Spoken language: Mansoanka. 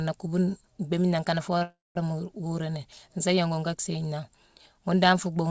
kuubune béémine nangh kanane foo worama wuuru ni, sa yongu nka séégna nangh. Ghune dan nfuu